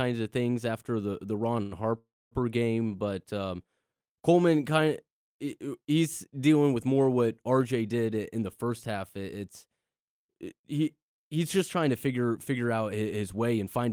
kinds of things after the, the Ron Harper game, but um, Coleman kind he's dealing with more what RJ did in the first half. It's he he's just trying to figure figure out his way and find